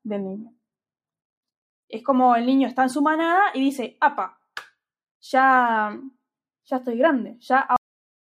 del niño. Es como el niño está en su manada y dice, apa, ya, ya estoy grande, ya ahora